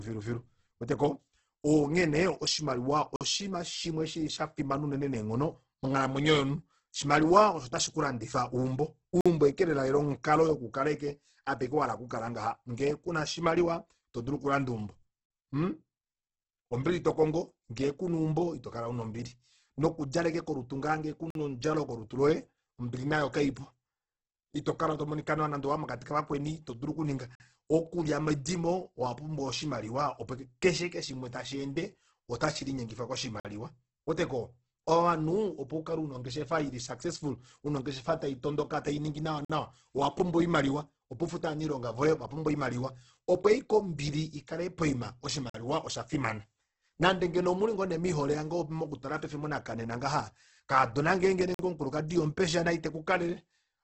filu ouwetekoo oo ongheene oshimaliwa oshiima shimwe shili shafimana unene neenghono monghalamwenyo yomunhu oshimaliwa osho tashi kulandifa eumbo eumbo ashike lela lela apa ashike wahala okukala ngaha ngee kuna oshimaliwa ito dulu okulanda eumbo mhh ombili tokongo ngee kuna eumbo itokola una nombili noku djala aike kolutu ngaha ngee kuna omudjalo kolutu loye ombili nayo kaipo itokala tomonika nawa nande owaya mokati kavakweni ito dulu kuninga okulya medimo owapumbwa oshimaliwa opo aike keshe ashike shimwe tasheende ota shilinyengifwa koshimaliwa ouweteko ovanhu opo ukale una ongeshefa ili successful una ongheshefa taitondoka tainingi nawa nawa owapumbwa oimaliwa opo ufute ovanailonga voye ovapumbwa oimaliwa opo aike ombili ikalepo poima oshimaliwa oshafimana nande ngeno omuli nee moihole mokutala paife monakanena ngaha kaadona nenge omukulukadi ihomupesha naye itekukalele